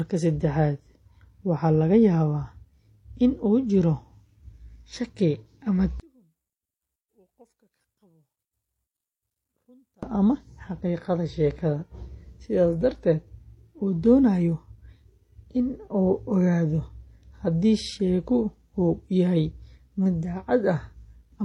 marka saddexaad, waxaa laga yaabaa in uu jiro shaki ama tuhun uu qofkaan ka qabo runta ama xaqiiqada sheekada, sidaas darteed uu doonayo in uu ogaado haddii sheeguhu yahay mid daacad ah